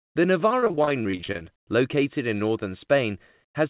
The Navarra wine region, located in northern Spain, has